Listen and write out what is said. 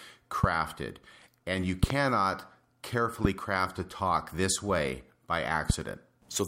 crafted, and you cannot carefully craft a talk this way by accident. So